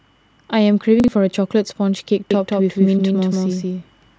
I am craving for a Chocolate Sponge Cake Topped with Mint Mousse